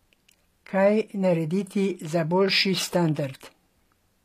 Kaj narediti za boljši standard?